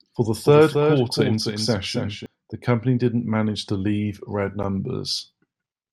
For the third quarter in succession, the company didn't manage to leave red numbers.